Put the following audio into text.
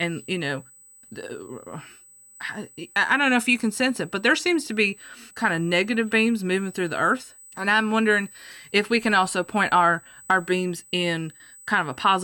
and, you know, I, don't know if you can sense it, but there seems to be kind of negative beams moving through the earth. And I'm wondering if we can also point our, our beams in kind of a